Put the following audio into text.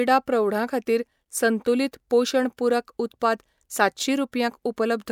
प्रौढां खातीर संतुलित पोशण पूरक उत्पाद सातशीं रुपयांक उपलब्ध